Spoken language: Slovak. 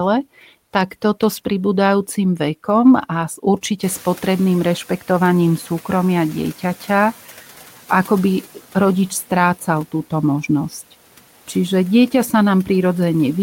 tele tak toto s pribúdajúcim vekom a s určite s potrebným rešpektovaním súkromia dieťaťa, akoby rodič strácal túto možnosť. Čiže dieťa sa nám prirodzene